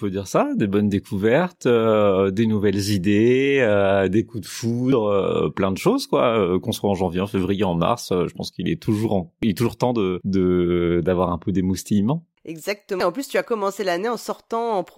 peut dire ça, des bonnes découvertes, euh, des nouvelles idées, euh, des coups de foudre, euh, plein de choses quoi. qu'on soit en janvier, en février, en mars, je pense qu'il est toujours en... toujours temps de d'avoir un peu des Exactement, et en plus tu as commencé l'année en sortant, en